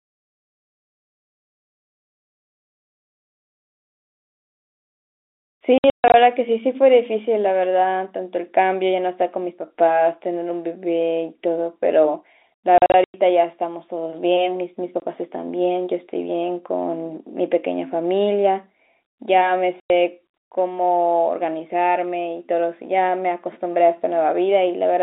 Sí, la verdad que sí, sí fue difícil, la verdad, tanto el cambio, ya no estar con mis papás, tener un bebé y todo, pero la verdad ahorita ya estamos todos bien, mis, mis papás están bien, yo estoy bien con mi pequeña familia, ya me sé cómo organizarme y todo, eso, ya me acostumbré a esta nueva vida y la